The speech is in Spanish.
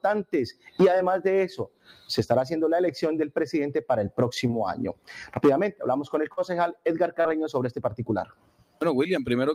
importantes y además de eso se estará haciendo la elección del presidente para el próximo año. Rápidamente hablamos con el concejal Edgar Carreño sobre este particular. Bueno, William, primero